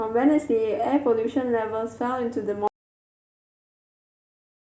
on Wednesday air pollution levels fell into the